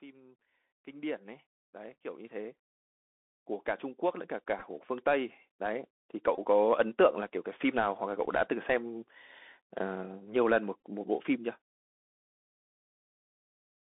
phim kinh điển ấy đấy kiểu như thế của cả Trung Quốc lẫn cả cả của phương Tây đấy thì cậu có ấn tượng là kiểu cái phim nào hoặc là cậu đã từng xem ờ, nhiều lần một một bộ phim chưa